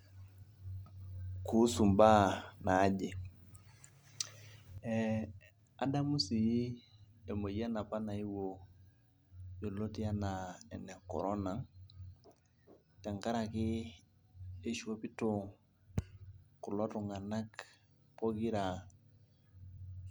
kuhusu imbaa naaje. Adamu sii emoyian opa naewuo yioloti anaa ene Corona tenkaraki neishopito kulo tung'ana pokira